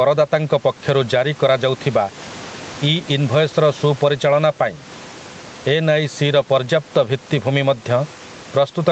କରଦାତାଙ୍କ ପକ୍ଷରୁ ଜାରି କରାଯାଉଥିବା ଇ ଇନ୍‌ଭଏସ୍‌ର ସୁପରିଚାଳନା ପାଇଁ ଏନ୍ଆଇସିର ପର୍ଯ୍ୟାପ୍ତ ଭିତ୍ତିଭୂମି ମଧ୍ୟ ପ୍ରସ୍ତୁତ